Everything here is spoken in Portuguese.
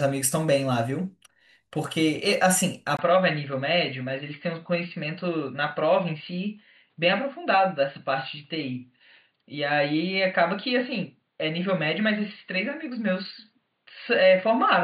amigos estão bem lá, viu? Porque, e- assim, a prova é nível médio, mas eles têm um conhecimento na prova em si bem aprofundado dessa parte de TI. E aí acaba que, assim, é nível médio, mas esses três amigos meus s- é, formaram